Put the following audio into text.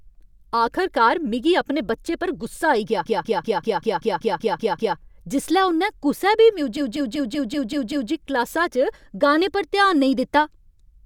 आखरकार मिगी अपने बच्चे पर गुस्सा आई गेआ जिसलै उ'न्नै कुसै बी म्यूजिक क्लासा च गाने पर ध्यान नेईं दित्ता।